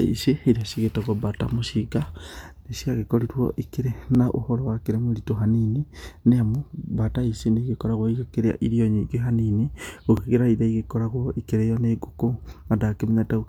ici, irĩa cigĩtagwo bata mũcinga, nĩciagĩkorirwo ikĩrĩ na ũhoro wakĩrĩ mũritũ hanini, nĩamu bata ici nĩigĩkoragwo igĩkĩrĩa irio nyingĩ hanini ũkĩringithania na iria igĩkoragwo ikĩrĩo nĩ